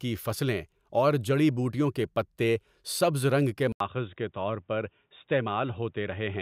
کی فصلیں اور جڑی بوٹیوں کے پتے سبز رنگ کے ماخذ کے طور پر استعمال ہوتے رہے